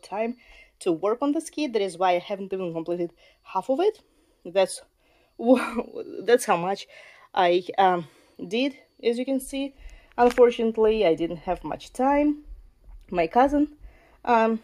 time to work on this kit. That is why I haven't even completed half of it. That's that's how much I um, did, as you can see. Unfortunately, I didn't have much time. My cousin um,